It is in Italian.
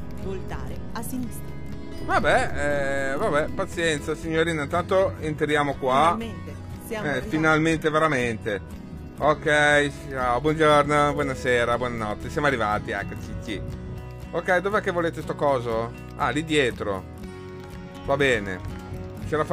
Voltare a sinistra. Vabbè, eh, vabbè, pazienza signorina, intanto entriamo qua. Finalmente, siamo eh, finalmente veramente. Ok, ciao, buongiorno, buonasera, buonanotte, siamo arrivati, eccoci. Ok, dov'è che volete sto coso? Ah, lì dietro. Va bene. Ce la